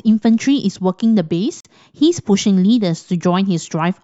infantry is working the base he's pushing leaders to join his drive